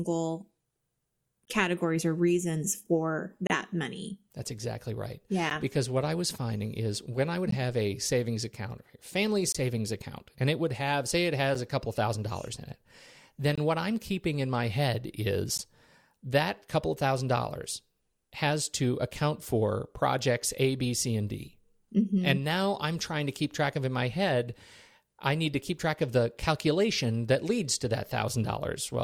single categories or reasons for that money. That's exactly right. Yeah. Because what I was finding is when I would have a savings account, family savings account, and it would have, say, it has a couple thousand dollars in it, then what I'm keeping in my head is that couple thousand dollars has to account for projects A, B, C, and D. Mm-hmm. And now I'm trying to keep track of in my head I need to keep track of the calculation that leads to that thousand dollars. Well,